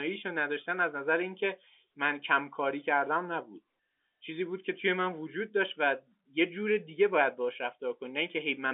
نداشتن از نظر اینکه من کمکاری کردم نبود چیزی بود که توی من وجود داشت و یه جور دیگه باید باش رفتار کنی نه اینکه هی من